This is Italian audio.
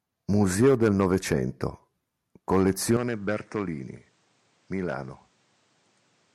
Museo del Novecento, Collezione Bertolini, Milano.